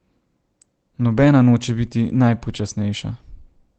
Nobena noče biti najpočasnejša.